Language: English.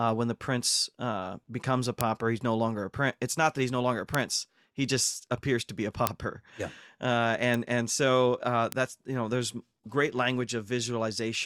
Uh, when the prince uh, becomes a pauper, he's no longer a prince. It's not that he's no longer a prince; he just appears to be a pauper. Yeah. Uh, and and so uh, that's you know there's great language of visualization,